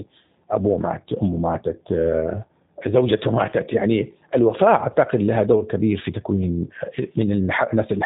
ابوه مات امه ماتت آه، زوجته ماتت يعني الوفاء اعتقد لها دور كبير في تكوين من الناس اللي